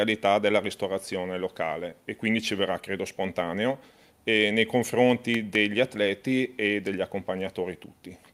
cordialità della ristorazione locale e quindi ci verrà, credo, spontaneo nei confronti degli atleti e degli accompagnatori tutti.